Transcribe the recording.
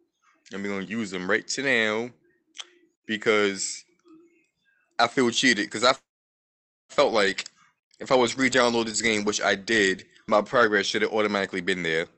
And we're going to use them right to now. Because I feel cheated. Because I felt like if I was re-download this game, which I did, my progress should have automatically been there.